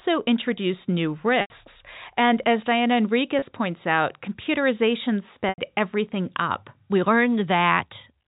introduced new risks. And as Diana Henriques points out, computerization sped everything up. We learned that